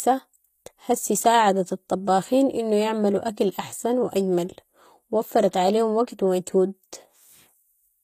هسي ساعدت الطباخين انو يعملو اكل احسن و اجمل و وفرت عليهم وقت و مجهود.